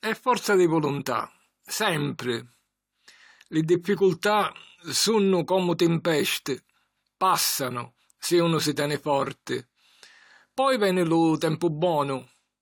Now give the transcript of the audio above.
e forza di vuluntà, sempri. Li difficultà sunnu comu timpesti: pàssanu, si unu si teni forti; poi veni lu tempu bonu: